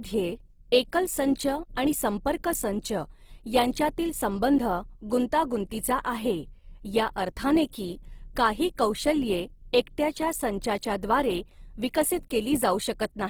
एकल संच आणि संपर्क संच यांच्यातील संबंध गुंतागुंतीचा आहे, या अर्थाने की काही कौशल्ये एकट्याच्या संचांच्या द्वारे विकसित केली जाऊ शकत